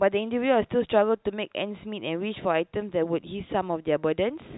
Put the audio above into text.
but individuals still struggle to make ends meet and wish for items that would ease some of their burdens